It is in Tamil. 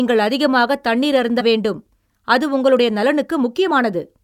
நீங்கள் அதிகமாகத் தண்ணீர் அருந்த வேண்டும், அது உங்களுடைய நலனுக்கு முக்கியமானது!